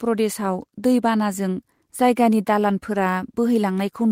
प्रदेशआव दै बानाजों जायगानि दालानफोरा बोहैलांनायखौ